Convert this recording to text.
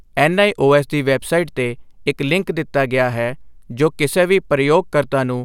NIOS ਦੀ website ਤੇ ਇੱਕ ਲਿੰਕ ਦਿੱਤਾ ਗਿਆ ਹੈ ਜੋ ਕਿਸੇ ਵੀ ਪ੍ਰਯੋਗਕਰਤਾ ਨੂੰ